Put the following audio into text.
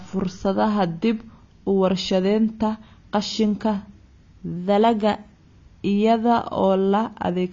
fursadaha dib-u-warshadaynta qashinka dalagga iyada oo la